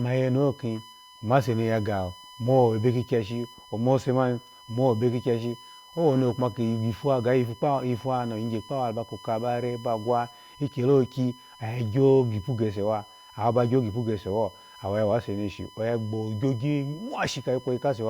amayeneho hi mase niga omowete kigyashi, omose ma ni omowebe kigyashi, owo koma ke gipu ga gipu kpawa yipuha ba koka bare bagwa ikyelo wiki, agye gipu gese wa, awaba gye gipu gese ho, awo ya wase neshi, oya gbogyogye mwashika ikweyi kase wa,